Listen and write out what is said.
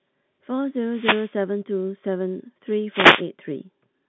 four zero zero seven two seven three four eight three